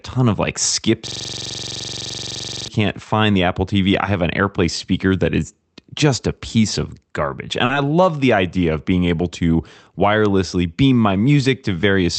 ton of like skips can't find the Apple TV. I have an AirPlay speaker that is just a piece of garbage. And I love the idea of being able to wirelessly beam my music to various